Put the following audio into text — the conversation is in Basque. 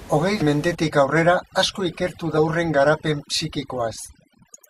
Hogeigarren mendetik aurrera asko ikertu haurren garapen psikikoaz.